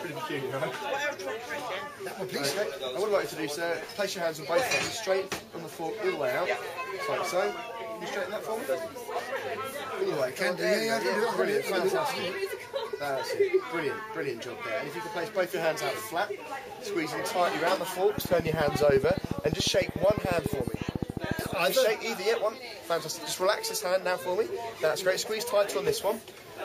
Pretty peculiar, right? That please, okay. I'd like you to do, sir, place your hands on both hands, straight on the fork, all the way out, just like so. Can you straighten that for me? Anyway, oh, can do. Yeah, yeah, yeah. Brilliant, fantastic. That's it. Brilliant, brilliant job there. And if you can place both your hands out flat, squeeze them tightly around the forks, turn your hands over, and just shake one hand for me. I Just shake either, yet. one. Fantastic. Just relax this hand now for me. That's great. Squeeze tighter on this one.